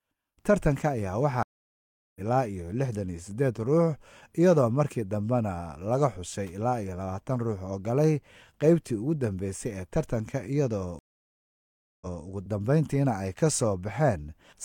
tartanka ayaa waxaa ilaa iyo lixdan iyo siddeed ruux iyadoo markii dambena laga xusay ilaa iyo labaatan ruux oo galay qaybtii ugu dambeysay ee tartanka iyadoo ugu dambayntiina ay ka soo baxeen